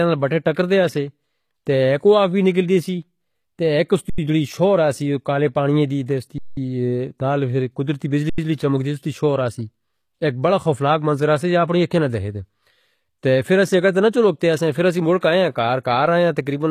نال بٹے ٹکر دے آتے ہیں، تو ایک کو آفیت نہیں کلتی تھی۔ تو ایک اُس دی شور آتی تھی کالے پانی دی، تو اُس دی نال پھر قدرتی بجلی دی چمک دی، اُس دی شور آتی تھی۔ ایک بڑا خفلاغ منظر آتی تھی اپنی اکھی نے دے ہیں۔ پھر اُس نے کہا تھا نا جو لوگ تھے ہیں، پھر ہم موڑ کے آئے ہیں کار کار آئے ہیں، تقریباً